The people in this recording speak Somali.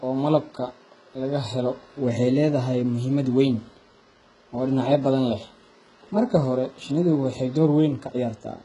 oo malabka laga helo waxay leedahay muhiimad weyn oo dhinacyo badan leh. Marka hore, shinidu waxay door weyn ka ciyaartaa